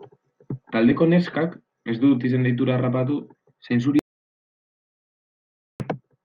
Taldeko neskak, ez dut izen-deitura harrapatu, zainzurien